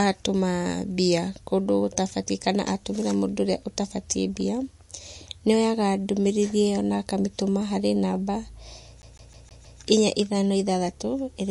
atũma mbia kũndũ gũtabatiĩ kana atũmĩra mũndũ ũrĩa ũtabatiĩ mbia, nĩ oyaga ndũmĩrĩri ĩyo na akamĩtũma harĩ namba inya ithano ithathatũ,